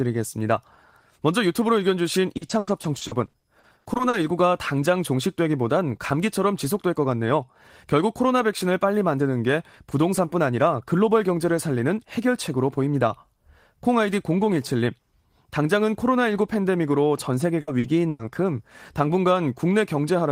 소개해드리겠습니다. 먼저 유튜브로 의견 주신 이창섭 청취자분. 코로나19가 당장 종식되기보단 감기처럼 지속될 것 같네요. 결국 코로나 백신을 빨리 만드는 게 부동산뿐 아니라 글로벌 경제를 살리는 해결책으로 보입니다. 콩아이디 0017님. 당장은 코로나19 팬데믹으로 전 세계가 위기인 만큼 당분간 국내 경제